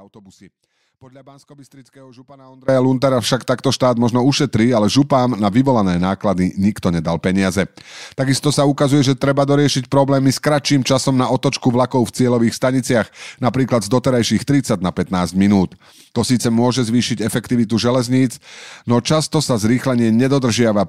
Ondreja Luntara však takto štát možno ušetrí, ale župám na vyvolané náklady nikto nedal peniaze. Takisto sa ukazuje, že treba doriešiť problémy s kratším časom na otočku vlakov v cieľových staniciach, napríklad z doterajších 30 na 15 minút. To síce môže zvýšiť efektivitu železníc, no často sa zrýchlenie nedodržiava